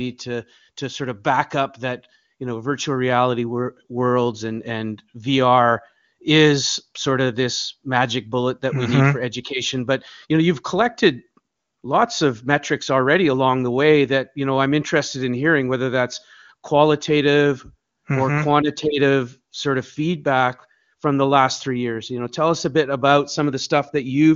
to to sort of back up that you know virtual reality wor- worlds and and VR is sort of this magic bullet that we mm-hmm. need for education. But you know, you've collected lots of metrics already along the way that you know I'm interested in hearing whether that's qualitative mm-hmm. or quantitative sort of feedback from the last three years. You know, tell us a bit about some of the stuff that you've